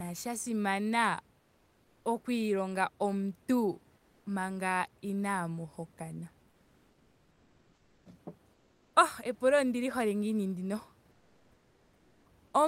sha simana oku ilonga omuntu omanga inaamu hokana. Epulo ondili hole ngiini ndino.